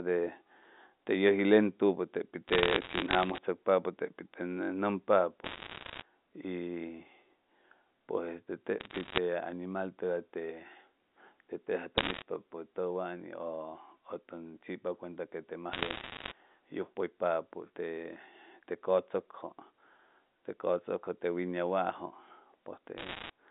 de te yüji leŋtu te pi te tochi ey jamutscçpapo te pi ten ŋypapo y pues teb pit te anima tega te tesa toŋ ispoçpa pues tubi çutsuytsan is toŋ chiʄpa cuenta que pusite